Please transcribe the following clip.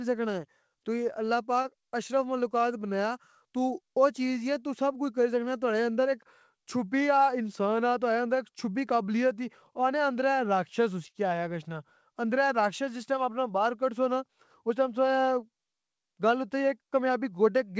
سکنیں۔ تکی اللہ پاک اشرف ال مخلوقات بنایا۔ تو او چیز یے تو سب کج کری سکناں تاڑے اندر ایک چھپی آ انسان آ۔ تاڑے اندر ایک چھپی ہوئی قابلیت دی۔ او آہنے اندرے ایک راکشس اس کی آخیا کشنا۔ اندرے نہ راکشس جس ٹیم اپنا باہر کڈسو ناں، اس ٹیم گل تھئ اے کامیابی گوڈے